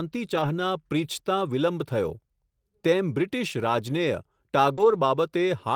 શાંતિચાહના પ્રીછતાં વિલંબ થયો, તેમ બ્રિટિશ રાજનેય ટાગોર બાબતે